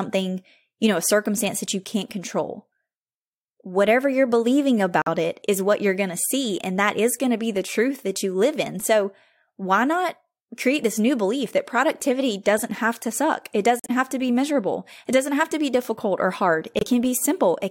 something, you know, a circumstance that you can't control whatever you're believing about it is what you're going to see. And that is going to be the truth that you live in. So why not create this new belief that productivity doesn't have to suck. It doesn't have to be miserable. It doesn't have to be difficult or hard. It can be simple. It